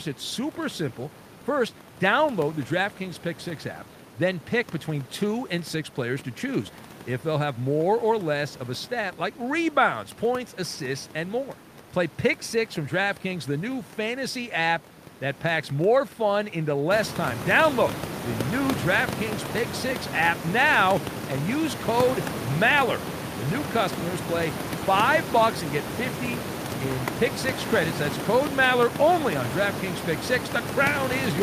it's super simple. First, download the DraftKings Pick 6 app, then pick between two and six players to choose if they'll have more or less of a stat like rebounds, points, assists, and more. Play Pick 6 from DraftKings, the new fantasy app that packs more fun into less time. Download the new DraftKings Pick 6 app now and use code MALLER. The new customers play 5 bucks and get 50 in Pick Six credits. That's code Maller only on DraftKings Pick Six. The crown is